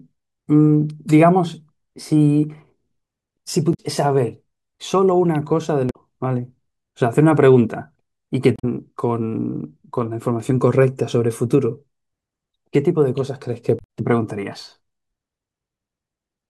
mm, digamos, si Si saber solo una cosa del ¿vale? O sea, hacer una pregunta y que respondieran con, con la información correcta sobre el futuro, ¿qué tipo de cosas crees que te preguntarías?